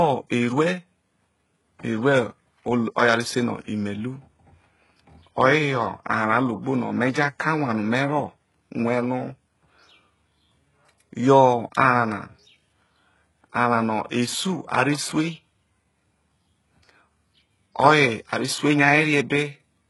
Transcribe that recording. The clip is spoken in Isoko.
wo erue olo oye a re se no imelu o̠yeho̠ arao dogbo no̠ mejo akawa no̠ merro rue no yo̠ araona, arao no̠ esu are sue oye are su nyai re̠ e̠be